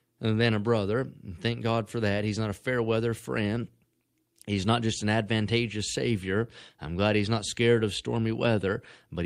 than a brother. And thank God for that. He's not a fair weather friend. He's not just an advantageous Savior. I'm glad he's not scared of stormy weather, but